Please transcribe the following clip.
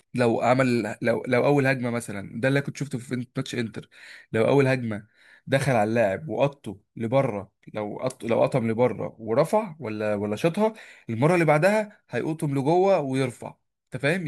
لو عمل لو لو أول هجمة مثلا ده اللي كنت شفته في ماتش إنتر لو أول هجمة دخل على اللاعب وقطه لبره لو قط لو قطم لبره ورفع ولا ولا شاطها المرة اللي بعدها هيقطم لجوه ويرفع أنت فاهم